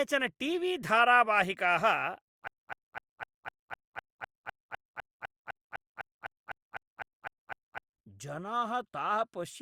केचन टी.वी.धारावाहिकाः जनाः ताः